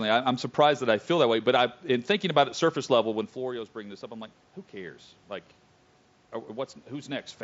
I, am surprised that I feel that way. But I, in thinking about it surface level, when Florio's bringing this up, I'm like, who cares? Like, uh, what's who's next?